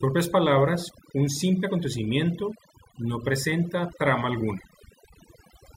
propias palabras: ""Un simple acontecimiento" no presenta trama alguna.